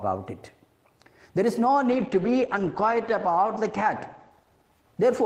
about it. There is no need to be unquiet about the cat.